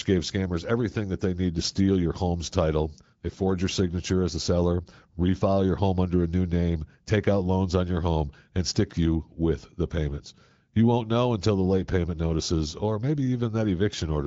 gave scammers everything that they need to steal your home's title. They forge your signature as a seller, refile your home under a new name, take out loans on your home, and stick you with the payments. You won't know until the late payment notices or maybe even that eviction order